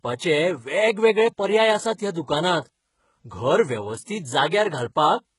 घालपाचे वेगवेगळे पर्याय आसात ह्या दुकानांत. घर वेवस्थीत जाग्यार घालपाक